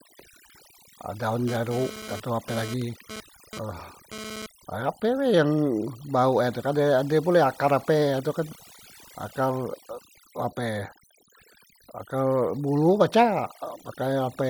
daon jarok dah tu ape lagi eh ape be yang bau e ape tu, ade pule akar ape tu kan, akar ee lape, akar bolo pacak, pakai ape